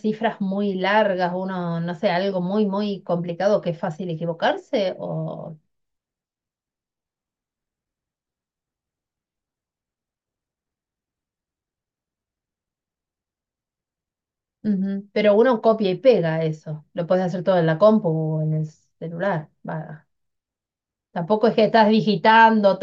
cifras muy largas, uno, no sé, algo muy, muy complicado que es fácil equivocarse, o Ujú, Pero uno copia y pega eso. Lo puedes hacer todo en la compu o en el celular. va. Tampoco es que estás digitando